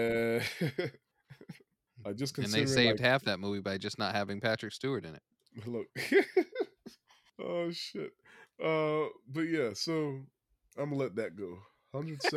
I just and they saved like, half that movie by just not having Patrick Stewart in it. look. oh shit. Uh, but yeah, so I'm gonna let that go.